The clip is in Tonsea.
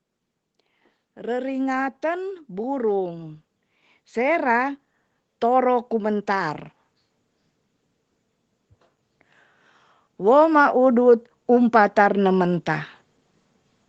Reringaten burung sera toro kumentar wo ma udut umpa tarne menta.